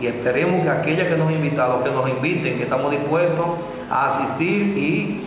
Y esperemos que aquellas que nos han invitado, que nos inviten, que estamos dispuestos a asistir y